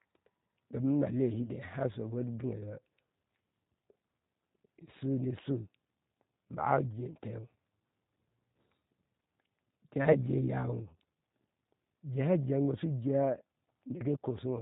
enyima ale chide ashu wani binalo ishin ni ishu má ajeee entɛɛŋo ujea jee cyáá ŋo u jea jjea e iŋo shujea ne koshi iŋo